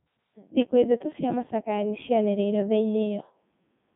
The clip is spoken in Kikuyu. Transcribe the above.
Thikũ ithatũ cia macakaya nishianirirwo thiini iyo.